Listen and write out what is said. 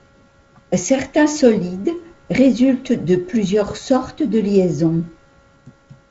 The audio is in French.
Certains solides résultent de plusieurs sortes de liaisons.